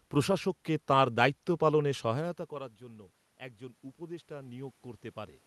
প্রশাসককে তাঁর দায়িত্ব পালনে সহায়তা করার জন্য একজনউপদেষ্টা নিয়োগ করতে পারে।